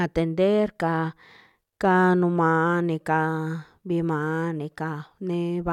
atender ka ka no mane ka bi bane ka bi